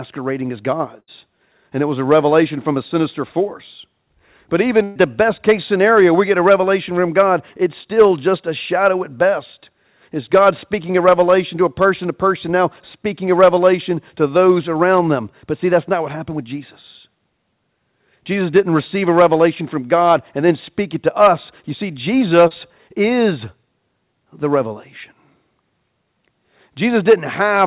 masquerading as gods. And it was a revelation from a sinister force. But even at the best case scenario, we get a revelation from God, it's still just a shadow at best is God speaking a revelation to a person, a person now speaking a revelation to those around them. But see, that's not what happened with Jesus. Jesus didn't receive a revelation from God and then speak it to us. You see, Jesus is the revelation. Jesus didn't have